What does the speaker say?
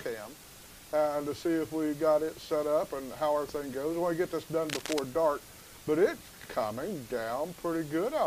cam uh, to see if we got it set up and how everything goes. I want to get this done before dark, but it's coming down pretty good out